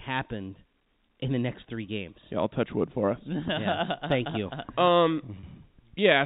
happened in the next three games. Yeah, I'll touch wood for us. yeah, thank you. Um, yeah.